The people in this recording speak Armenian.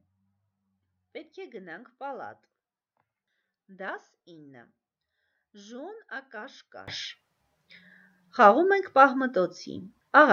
Պետք է գնանք պալատ։ Դաս 9 Ժոն ակաշկաշ։ Խաղում ենք պահմտոցի։ Աղա